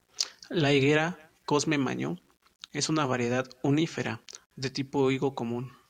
La higuera 'Cosme Maño' es una variedad "unífera" de tipo higo común.